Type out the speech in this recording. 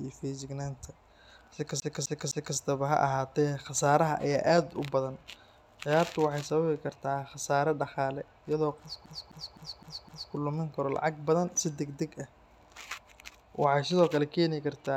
iyo feejignaanta. Si kastaba ha ahaatee, khasaaraha ayaa aad u badan. Ciyaartu waxay sababi kartaa khasaare dhaqaale, iyadoo qofku lumin karo lacag badan si degdeg ah. Waxay sidoo kale keeni kartaa